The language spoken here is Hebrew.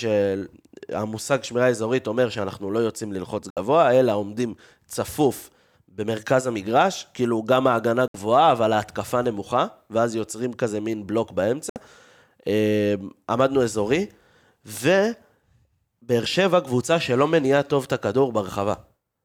שהמושג שמירה אזורית אומר שאנחנו לא יוצאים ללחוץ גבוה, אלא עומדים צפוף במרכז המגרש, כאילו גם ההגנה גבוהה, אבל ההתקפה נמוכה, ואז יוצרים כזה מין בלוק באמצע. אה, עמדנו אזורי, ו... באר שבע קבוצה שלא מניעה טוב את הכדור ברחבה.